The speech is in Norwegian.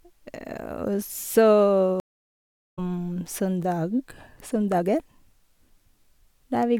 Og så om søndag søndagen, da vi